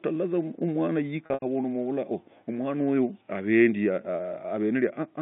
utala mwana ikari avandu alafu uvora mwana uyu avendi.